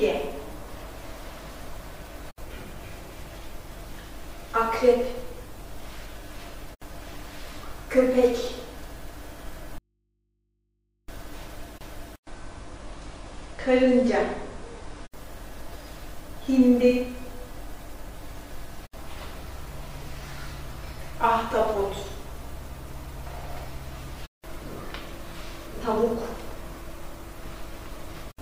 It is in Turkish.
Akrep. Köpek. karınca hindi ahtapot tavuk